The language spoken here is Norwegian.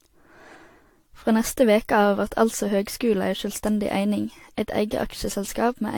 Frå neste veke av vert altså høgskulen ei sjølvstendig eining, eit eige aksjeselskap med